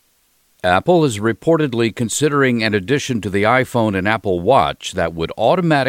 Apple is reportedly considering an addition to the iPhone and Apple Watch that would automatically